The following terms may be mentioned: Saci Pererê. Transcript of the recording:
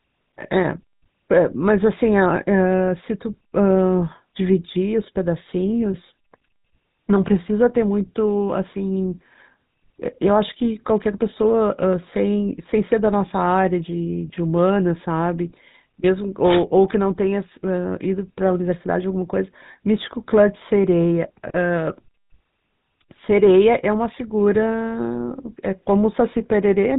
é. É, Mas assim, ah, ah, se tu ah, dividir os pedacinhos. Não precisa ter muito, assim. eh, Eu acho que qualquer pessoa, ah, sem, sem ser da nossa área de, de humana, sabe? Mesmo, ou, ou que não tenha, ah, ido para a universidade, alguma coisa. Místico Clã de Sereia. Sereia é uma figura. É como o Saci Pererê,